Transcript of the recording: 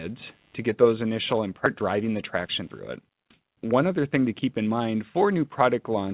bids to get those initial impressions driving the traction through it. One other thing to keep in mind for new product